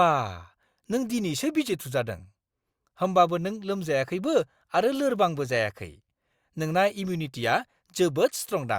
बा! नों दिनैसो बिजि थुजादों, होमबाबो नों लोमजायाखैबो आरो लोरबांबो जायाखै। नोंना इमिउनिटिया जोबोद स्ट्रंदां।